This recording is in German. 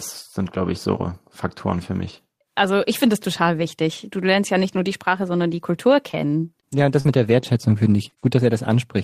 das sind, glaube ich, so Faktoren für mich. Also ich finde das total wichtig. Du lernst ja nicht nur die Sprache, sondern die Kultur kennen. Ja, und das mit der Wertschätzung finde ich gut, dass er das anspricht.